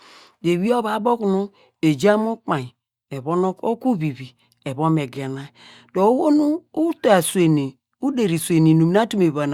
dor ewey ovu abo okunu eja mu ukpainy evon oku vivi eva mo gena dor oho nu uta swene uderi swene nu atum iva, nu